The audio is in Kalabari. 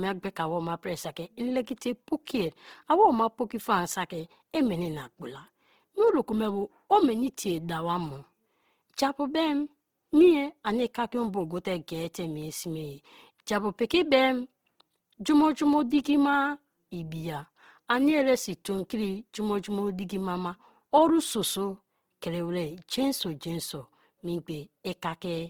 me gbee ke a wome pri saki i legi te poki; awoma poki faan saki imini ina gbola, mei oloko me bio o weni tie dawa mo? Ja-apu be mei ani ikaki obow gote gee te mie sme-e, jaapu peki be jumo jumo dikima ibia, ani eresi tomkri jumo jumo diki ma ma, oru so so kri were jenso jensimgbe ikaki